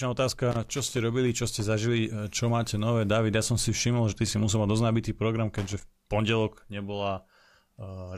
otázka, čo ste robili, čo ste zažili, e, čo máte nové. David, ja som si všimol, že ty si musel mať dosť program, keďže v pondelok nebola e,